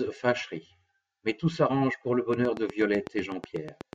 fâcheries..., mais tout s'arrange pour le bonheur de Violette et Jean-Pierre.